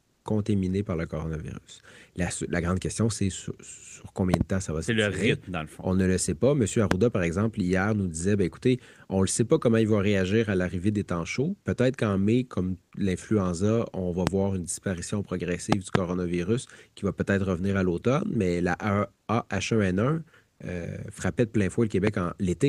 contaminé par le coronavirus. La, grande question, c'est sur, combien de temps ça va se C'est le rythme, dans le fond. On ne le sait pas. Monsieur Arruda, par exemple, hier, nous disait, ben, écoutez, on ne sait pas comment il va réagir à l'arrivée des temps chauds. Peut-être qu'en mai, comme l'influenza, on va voir une disparition progressive du coronavirus qui va peut-être revenir à l'automne, mais la H1N1, euh, de plein fouet le Québec en l'été.